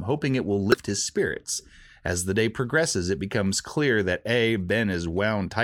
hoping it will lift his spirits. As the day progresses, it becomes clear that A, Ben is wound tight